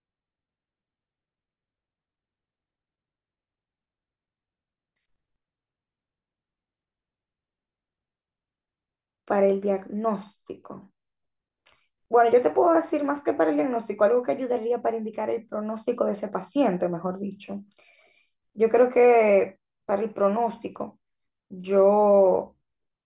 para el diagnóstico. Bueno, yo te puedo decir más que para el diagnóstico, algo que ayudaría para indicar el pronóstico de ese paciente, mejor dicho. Yo creo que para el pronóstico, yo